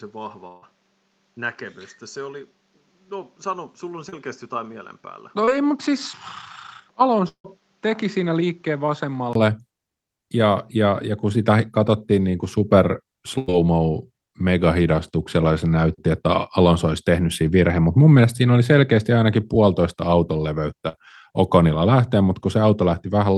vahvaa näkemystä. Se oli, no sano, sulla on selkeästi jotain mielen päällä. No ei, mutta siis Alonso teki siinä liikkeen vasemmalle – ja, ja, ja kun sitä katsottiin niin kuin super slow mo megahidastuksella, ja se näytti, että Alonso olisi tehnyt siinä virheen, mutta mun mielestä siinä oli selkeästi ainakin puolitoista auton leveyttä Okonilla lähteen, mutta kun se auto lähti vähän